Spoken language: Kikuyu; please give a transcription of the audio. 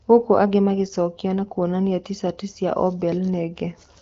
Gũkũ angĩ magĩcokia na kuonania ticati ya Obil nenge.